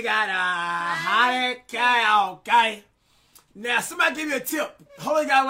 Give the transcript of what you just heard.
got a hundred K, okay? Now, somebody give me a tip. Holy God,